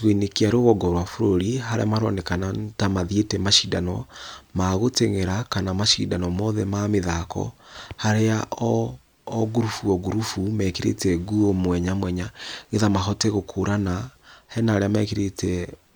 gĩcigo-inĩ kĩa rũgongo rwa bũrũri, arĩa maronekana nĩta mathiĩte macindano magũtengera, kana macindano mothe ma mathako, harĩa o ngurubu o ngurubu mekĩrĩte nguo mwanya mwanya , nĩgetha mahote gũkũrana , hena arĩa mekĩrĩte